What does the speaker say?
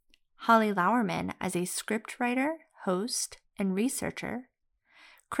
Holly Lauerman as a scriptwriter, host, and researcher,